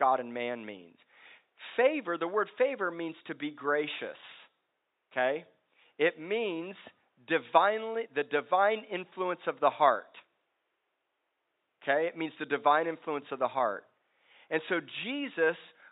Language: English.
God and man means. Favor, the word favor means to be gracious, okay? It means divinely, the divine influence of the heart, okay? It means the divine influence of the heart. And so Jesus